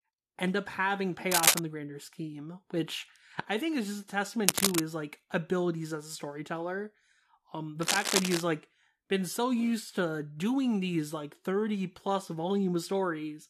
end up having payoff in the grander scheme, which I think is just a testament to his like abilities as a storyteller um, the fact that he's like been so used to doing these like 30 plus volume stories